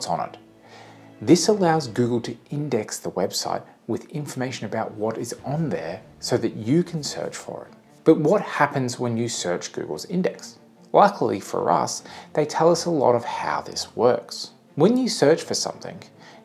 on it. This allows Google to index the website with information about what is on there so that you can search for it. But what happens when you search Google's index? Luckily for us, they tell us a lot of how this works. When you search for something,